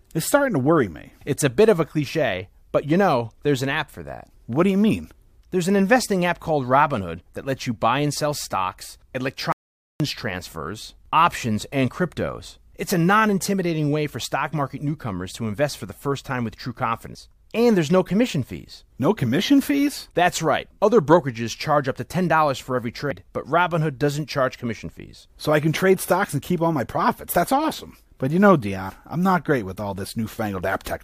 is starting to worry me. It's a bit of a cliche, but you know, there's an app for that. What do you mean? There's an investing app called Robinhood that lets you buy and sell stocks, electronic funds transfers, options, and cryptos. It's a non intimidating way for stock market newcomers to invest for the first time with true confidence. And there's no commission fees. No commission fees? That's right. Other brokerages charge up to $10 for every trade, but Robinhood doesn't charge commission fees. So I can trade stocks and keep all my profits. That's awesome. But you know, Dion, I'm not great with all this newfangled app